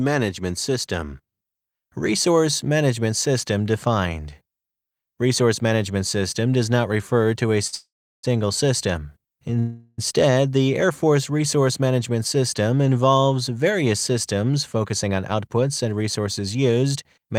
Management System. Resource Management System defined. Resource Management System does not refer to a single system. Instead, the Air Force Resource Management System involves various systems focusing on outputs and resources used